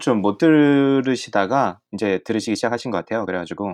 좀 못 들으시다가 이제 들으시기 시작하신 것 같아요. 그래가지고